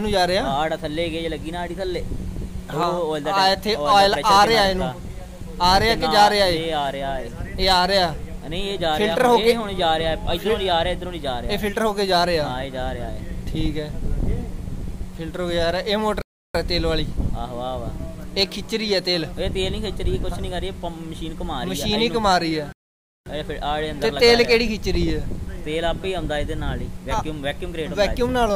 ਨੂੰ ਜਾ ਰਿਹਾ ਆੜਾ ਥੱਲੇ ਗਏ ਲੱਗੀ ਨਾ ਆੜੀ ਥੱਲੇ ਹਾਂ ਇੱਥੇ ਆਇਲ ਆ ਰਿਹਾ ਇਹਨੂੰ ਆ ਰਿਹਾ ਕਿ ਜਾ ਰਿਹਾ ਇਹ ਆ ਰਿਹਾ ਹੈ ਇਹ ਆ ਰਿਹਾ ਨਹੀਂ ਇਹ ਜਾ ਰਿਹਾ ਫਿਲਟਰ ਹੋ ਕੇ ਹੁਣ ਜਾ ਰਿਹਾ ਇਧਰੋਂ ਨਹੀਂ ਆ ਰਿਹਾ ਇਧਰੋਂ ਨਹੀਂ ਜਾ ਰਿਹਾ ਇਹ ਫਿਲਟਰ ਹੋ ਕੇ ਜਾ ਰਿਹਾ ਹਾਂ ਇਹ ਜਾ ਰਿਹਾ ਹੈ ਠੀਕ ਹੈ ਫਿਲਟਰ ਹੋ ਕੇ ਜਾ ਰਿਹਾ ਇਹ ਮੋਟਰ ਹੈ ਤੇਲ ਵਾਲੀ ਆਹ ਵਾਹ ਵਾਹ ਇਹ ਖਿੱਚ ਰਹੀ ਹੈ ਤੇਲ ਇਹ ਤੇਲ ਨਹੀਂ ਖਿੱਚ ਰਹੀ ਕੁਝ ਨਹੀਂ ਕਰ ਰਹੀ ਮਸ਼ੀਨ ਘੁਮਾ ਰਹੀ ਹੈ ਮਸ਼ੀਨ ਹੀ ਘੁਮਾ ਰਹੀ ਹੈ ਇਹ ਫਿਰ ਆੜੇ ਅੰਦਰ ਲੱਗਾ ਤੇ ਤੇਲ ਕਿਹੜੀ ਖਿੱਚ ਰਹੀ ਹੈ ਤੇਲ ਆਪੇ ਹੀ ਆਉਂਦਾ ਇਹਦੇ ਨਾਲ ਹੀ ਵੈਕਿਊਮ ਵੈਕਿਊਮ ਗ੍ਰੇਡ ਹੁੰਦਾ ਵੈਕਿਊਮ ਨਾਲ